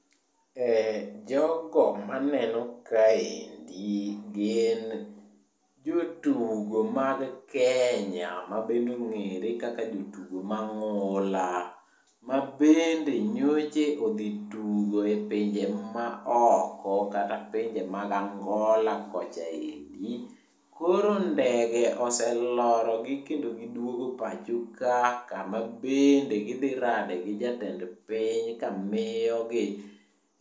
Jogo maneno kaendi gin jotugo mag Kenya mabende ongere kaka jotugo mang'ula mabende nyocha odhi tugo e pinje ma oko kata pinje mag Angola kocha endi. Koro ndege oselorogi kendo giduogo pachoka kama bende gidhi rade gi jatend piny ka miyogi